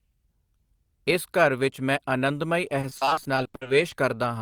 ਇਸ ਘਰ ਵਿੱਚ ਮੈਂ ਅਨੰਦਮਈ ਅਹਿਸਾਸ ਨਾਲ ਪ੍ਰਵੇਸ਼ ਕਰਦਾ